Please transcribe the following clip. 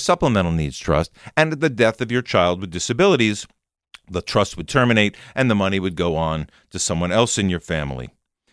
supplemental needs trust. And at the death of your child with disabilities, the trust would terminate and the money would go on to someone else in your family.